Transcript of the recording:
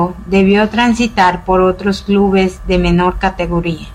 debió transitar por otros clubes de menor categoría.